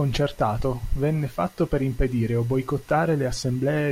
concertato venne fatto per impedire o boicottare le assemblee